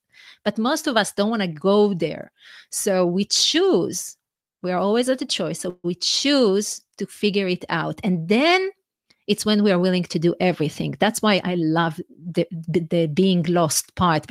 But most of us don't want to go there. So we choose, we're always at a choice. So we choose to figure it out. And then it's when we are willing to do everything. That's why I love the, the being lost part